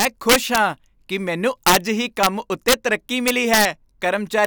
ਖੁਸ਼ ਹਾਂ ਕੀ ਮੈਨੂੰ ਅੱਜ ਹੀ ਕੰਮ ਉੱਤੇ ਤਰੱਕੀ ਮਿਲੀ ਹੈ ਕਰਮਚਾਰੀ